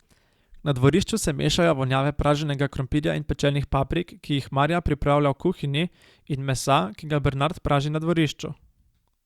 Na dvorišču se mešajo vonjave praženega krompirja in pečenih paprik, ki jih Marja pripravlja v kuhinji, in mesa, ki ga Bernard praži na dvorišču.